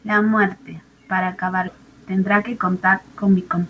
La muerte, para acabar tendrá que contar con mi